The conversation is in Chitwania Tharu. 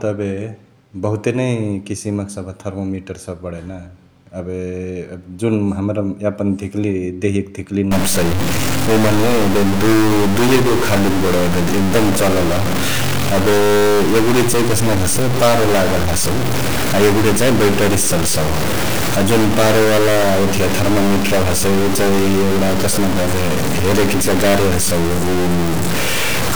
त एबे बहुते नै किसिमक सभ थेर्मोमीटर सभ बडै ना एबे जुन हमरा यापन धिकली देहियाक धिकली नपसई उ मने एबे दु....दुइगो खालीक बडौ एबे एकदम चलल । एबे एगुडी चैं कसनक हसई पारो लागल हसउ एगुडी चैं बैटरिसे चलसउ । जुन पारोवाला ओथिया थोर्मोमिटरवा हसै उ चैं एगुडा कसनक एबे हेरेके इचिका गार्हे हसउ